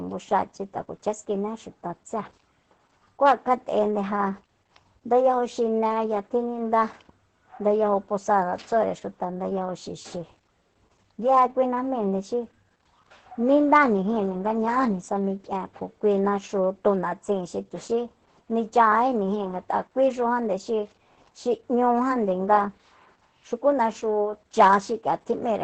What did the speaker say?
nguxáachi ngat'a tu kuacha skiné xuta tsée ku ja kjat'ende ja ndayajo xinéya tjininda ndayajo posada tsúre xuta ndayajo xixi nguije kui najmínde xi nindajnijin nga ña'ájni samik'ien kjo kui naxu tunatsíin xi tuxi nichajajíjnijin ngat'a kuixujande xi- xi n'ñujande nga xuku naxu cha tjim'íre